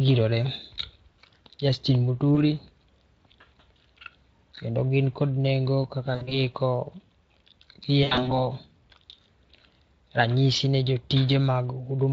mongirore Justin Muturi kendo gin kod nengo kaka giiko, giyango ranyisi ni jotije mag Huduma